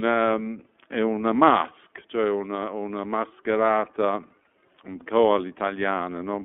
una, mm, è una mask, cioè una, una mascherata un po' all'italiana, no? un